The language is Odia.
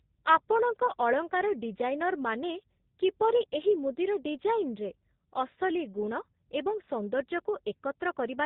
ଆପଣଙ୍କ ଅଳଙ୍କାର ଡିଜାଇନର୍ମାନେ କିପରି ଏହି ମୁଦିର ଡିଜାଇନ୍ରେ ଅସଲି ଗୁଣ ଏବଂ ସୌନ୍ଦର୍ଯ୍ୟକୁ ଏକତ୍ର କରିବାରେ